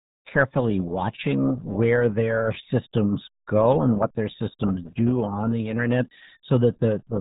carefully watching where their systems go and what their systems do on the internet so that the, the,